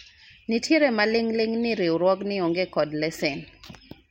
nitiere maling'ling ni riwruogni onge kod lesen